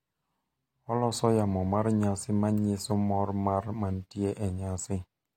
Oloso yamo mar nyasi ma nyiso mor mar manitie e nyasi.